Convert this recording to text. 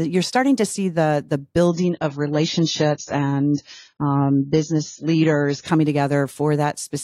you're starting to see the the building of relationships and um, business leaders coming together for that